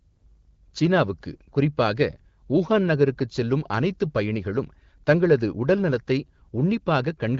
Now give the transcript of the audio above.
சீனாவுக்கு, குறிப்பாக ஊஹான் நகருக்குச் செல்லும் அனைத்துப் பயணிகளும் தங்களது உடல்நலத்தை உன்னிப்பாகக்